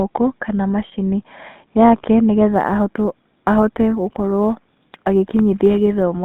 moko kana macini yake nĩ getha ahote gũkorwo agĩkinyithia gĩthomo